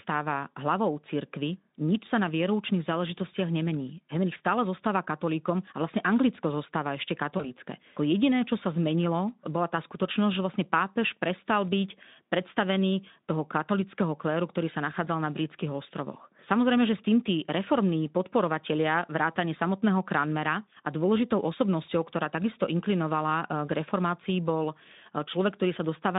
stáva hlavou cirkvi nič sa na vieroučných záležitostiach nemení. Henrich stále zostáva katolíkom a vlastne Anglicko zostáva ešte katolícke. Ako jediné, čo sa zmenilo, bola tá skutočnosť, že vlastne pápež prestal byť predstavený toho katolického kléru, ktorý sa nachádzal na britských ostrovoch. Samozrejme, že s tým tí reformní podporovatelia vrátane samotného Kranmera a dôležitou osobnosťou, ktorá takisto inklinovala e, k reformácii, bol e, človek, ktorý sa dostáva